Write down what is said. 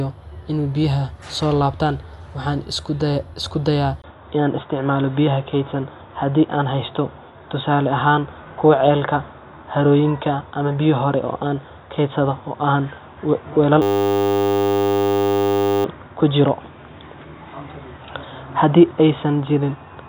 in biyuhu soo laabtaan, waxaan isku dayaa inaan isticmaalo biyaha kaydsan haddii aan haysto, tusaale ahaan kuwa ceelka, harooyinka ama biyo hore oo aan kaydsaday oo haan ama weelal ku jira. Haddii aysan jirin wax biyo